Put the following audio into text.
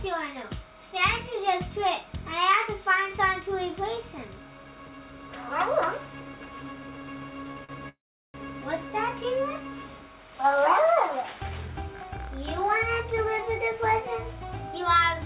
you, I know. are just quit, and I have to find someone to replace him. What's that, Tina? You want to live with the presents? You have